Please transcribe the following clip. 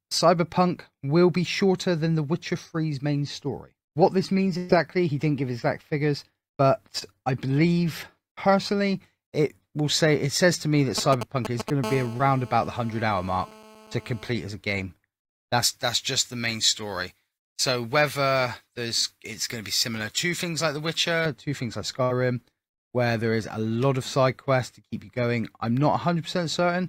Cyberpunk will be shorter than The Witcher 3's main story. What this means exactly, he didn't give exact figures, but I believe personally it will say it says to me that Cyberpunk is going to be around about the 100 hour mark to complete as a game. That's that's just the main story. So whether there's it's going to be similar to things like The Witcher, to things like Skyrim, where there is a lot of side quests to keep you going, I'm not 100% certain.